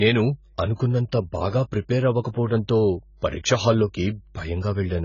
నేను అనుకున్నంత బాగా ప్రిపేర్ అవ్వకపోవటంతో పరీక్ష హాలులోకి భయంగా వెళ్లాను.